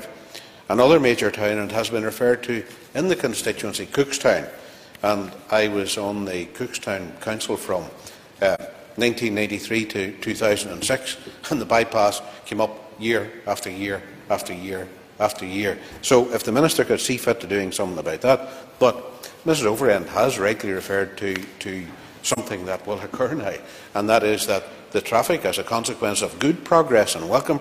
another major town and has been referred to in the constituency, Cookstown, and I was on the Cookstown Council from uh, 1993 to 2006, and the bypass came up year after year after year after year. So if the Minister could see fit to doing something about that, but Mrs Overend has rightly referred to, to something that will occur now, and that is that the traffic, as a consequence of good progress and welcome